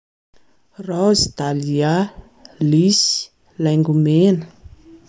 Raozy, dalia, lisy, laingomena